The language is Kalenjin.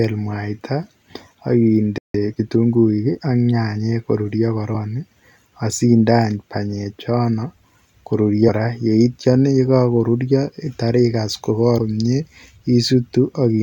mwaita aginde kitunguuik ak nyanyek ii asinde aany panyeek choon koruria kora yeityaan ii ye kakoruria igaas ko karuria komyei isutuu agindei